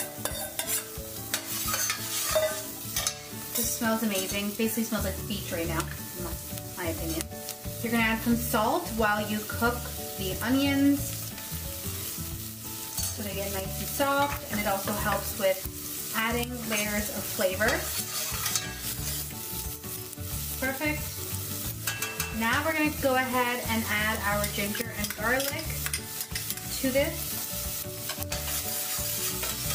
This smells amazing. Basically smells like beach right now, in my opinion. You're gonna add some salt while you cook the onions so they get nice and soft, and it also helps with adding layers of flavor perfect. Now we're gonna go ahead and add our ginger and garlic to this.